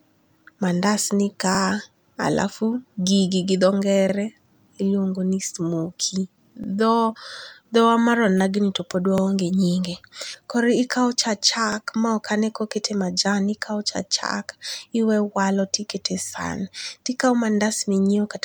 mandas nika alafu gigi gi tho ngere iluongo ni smoky, thowa mar onagini ni to pok waonge' nyinge, koro okau cha chak ma ok ane ka okete majan, okau cha chak iweye owalo tikete sahan, tikau mandas minyiewo kata